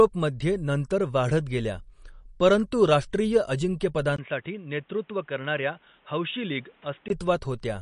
युरोपमध्ये नंतर वाढत गेल्या, परंतु राष्ट्रीय अजिंक्यपदांसाठी नेतृत्व करणाऱ्या हौशी लीग अस्तित्वात होत्या.